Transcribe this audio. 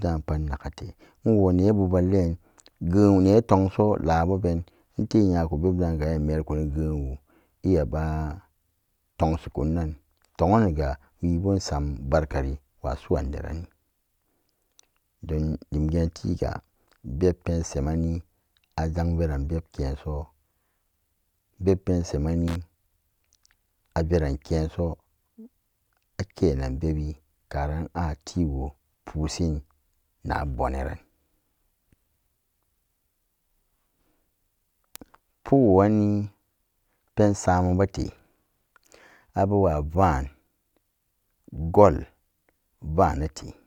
pat inagate inwo nebu vallen ge'en netongso labeben inte nyaku bebda'anga iya merikun ge'en wu iya ba tongshikun- nan tong'anniga wiibo insam barkari wa su'an deranni don dimgeentiga bebpensemeni. Azang veran bebke'enso bebpensemani azang veran bebke'enso bebpensemani averan keenso akenan bebbi karan a tiwo pusin nabone ran pukso'ani pensamenbete abewa va'an gold vaanate